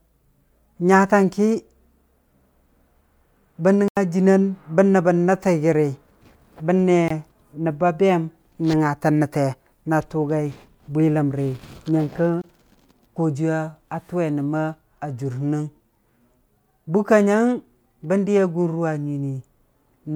nya kang ki, nangnga jɨnii bən nəbbən nəttə gəri, bən ne nəb ba beem, nəngnga tən nətte na tʊgai bwilamri nyangka koojiyuwa tuwe nən ma a jɨrhənəng Bukka nyangngəng, bən ɗiya gʊnrʊwa nyiinii wi